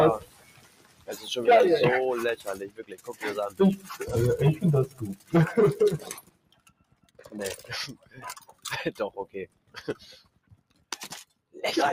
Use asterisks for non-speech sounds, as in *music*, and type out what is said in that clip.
Ja. Es ist schon wieder Geil, so lächerlich, wirklich, guck dir das an. Ich, also ich finde das gut. *laughs* nee. *laughs* Doch, okay.